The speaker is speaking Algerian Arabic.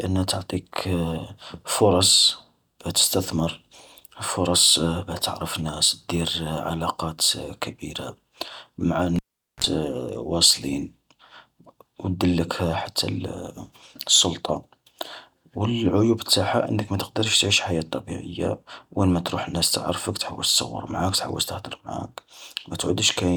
أنها تعطيك فرص باه تستثمر، فرص باه تعرف ناس، دير علاقات كبيرة مع واصلين و ديلك حتى السلطة. و العيوب تاعها أنك ماتقدرش تعيش حياة طبيعية، وينما تروح الناس تعرفك تحوس تصور معاك تحوس تهدر معاك، ما تعودش